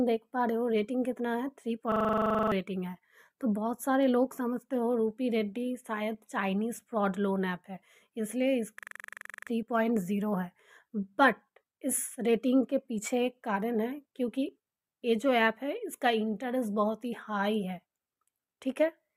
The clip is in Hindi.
देख पा रहे हो रेटिंग कितना है थ्री पॉइंट रेटिंग है तो बहुत सारे लोग समझते हो रूपी रेड्डी शायद चाइनीज़ फ्रॉड लोन ऐप है इसलिए इसका थ्री पॉइंट ज़ीरो है बट इस रेटिंग के पीछे एक कारण है क्योंकि ये जो ऐप है इसका इंटरेस्ट बहुत ही हाई है ठीक है